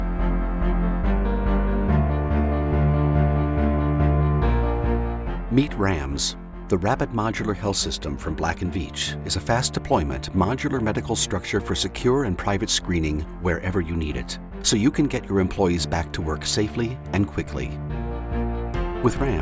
Meet RaMHS. The Rapid Modular Health System from Black & Veatch is a fast deployment modular medical structure for secure and private screening wherever you need it, so you can get your employees back to work safely and quickly. With